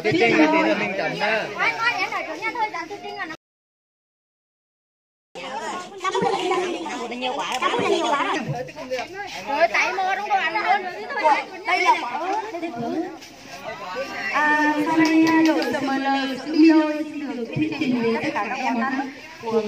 tiếng tên thì là mình chậm đó. Nói nói nhé là chủ nhà thôi, rằng tiếng là là nhiều năm phút là nhiều quá rồi năm phút là nhiều quá rồi rồi tại mơ đúng không anh hơn đây là quả À, hôm nay à, đội SML Milo xin được thuyết trình đến tất cả các em ăn của